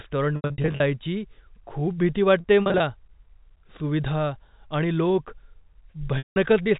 रेस्टॉरंटमध्ये जायची खूप भीती वाटतेय मला. सुविधा आणि लोक, भयानकच